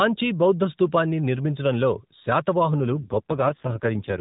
సాంచి బౌద్ధ స్థూపాన్ని నిర్మించడంలో శాతవాహనులు గొప్పగా సహకరించారు.